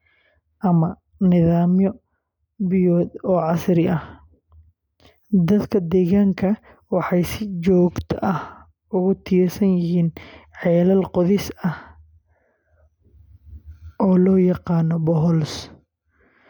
ama nidaamyo biyood casri ah, dadka deegaanka waxay si joogto ah ugu tiirsan yihiin ceelal qodis ah boreholes